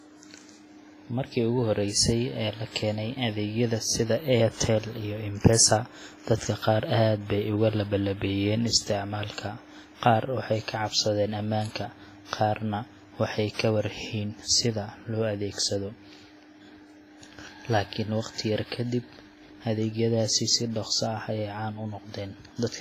Markii ogu horeysey ee lakene adeegyada sida airtel iyo mpesa dadka qaar aad bay oga labalabeyen isticmaalka, qaar waxay kacabsadeen amaanka, qarna waxay kawar hayn sida loo adeegsado lakin waqti yar kadib adeegyadas si dhaqsa ah ayay caan u noqdeen dadka